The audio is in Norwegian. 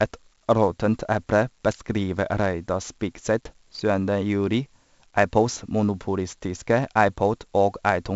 «Et råttent eple» beskriver Reidar Spigseth 7. juli Apples monopolistiske iPod- og